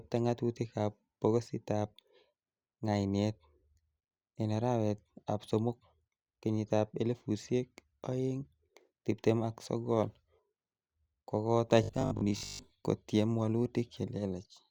ngatutik ab bokisitab ngainet en arawetab somok, kenyitab elfusiek oeng tibtem ak sogol ko kotach kompunisiek kotiem woluutik che lelach.